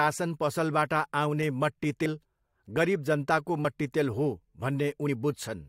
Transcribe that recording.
रासन पसलबाट आउने मट्टितेल 'गरिब जनताको मट्टितेल हो' भन्ने उनी बुझ्छन्।